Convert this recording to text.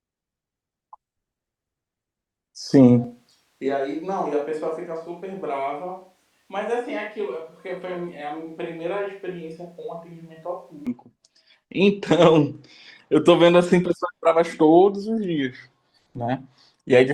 Sim. E aí, não, e a pessoa fica super brava. Mas assim, é aquilo, é porque foi a mi- é a minha primeira experiência com atendimento ao público. Então, eu tô vendo assim pessoas bravas todos os dias, né? E aí,